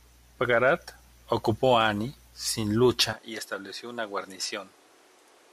Bagrat ocupó Ani sin lucha y estableció una guarnición.